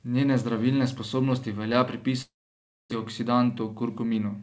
Njene zdravilne sposobnosti velja pripisati antioksidantu kurkuminu.